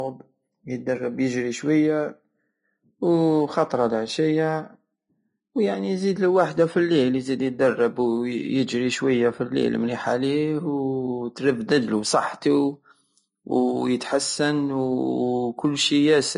يدرب يجري شوية وخطرة لعشية ويعني زيدلو وحدة فاليل يزيد يدرب ويجري شوية فالليل مليحة ليه وترفدلو صحتو ويتحسن وكل شي ياسر-